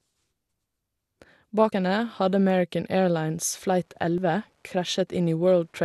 Bak henne hadde American Airlines Flight 11 krasjet inn i World